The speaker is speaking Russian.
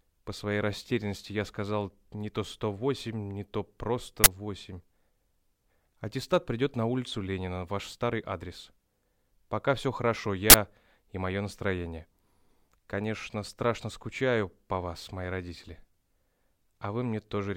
По своей растерянности я сказал не то 108, не то просто 8. Аттестат придет на улицу Ленина, ваш старый адрес. Пока все хорошо, я и мое настроение. Конечно, страшно скучаю по вас, мои родители. А вы мне тоже